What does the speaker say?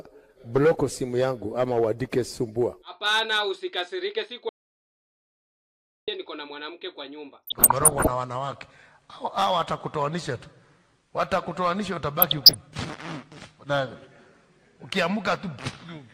bloko simu yangu ama uandike sumbua. Hapana, usikasirike, sikuwa niko na mwanamke kwa nyumba. Umerogwa na wanawake hao, watakutoanisha tu, watakutoanisha, utabaki uki na ukiamka tu